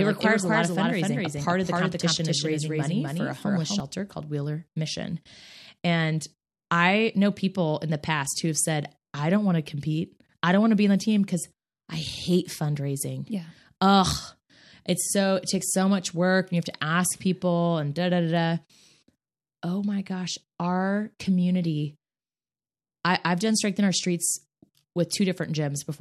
like, it requires a lot of fundraising. A part of the competition is raising money for a homeless shelter called Wheeler Mission. And I know people in the past who have said, I don't want to compete. I don't want to be on the team because I hate fundraising. Yeah. Ugh. It's so, it takes so much work and you have to ask people and da da da da. Oh my gosh, our community. I, I've done Strengthen Our Streets with two different gyms before